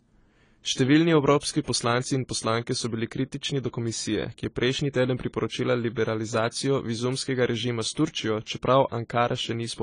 Številni evropski poslanci in poslanke so bili kritični do komisije, ki je prejšnji teden priporočila liberalizacijo vizumskega režima s Turčijo, čeprav Ankara še ni